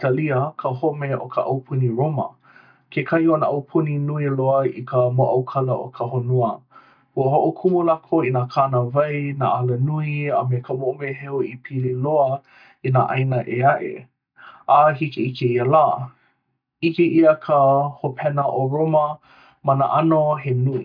ʻItālia ka home o ka Aupuni Roma, kekahi o nā aupuni nui loa i ka mōʻaukala o ka honua. Ua hoʻokumu lākou i nā kānāwai, nā alanui, a me ka moʻomeheu i pili loa i nā ʻāina ʻē aʻe. A hiki i kēia lā, ʻike ʻia ka hopena o Roma ma nā ʻano he nui.